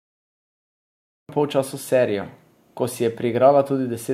polčasu serijo, ko si je priigrala tudi deset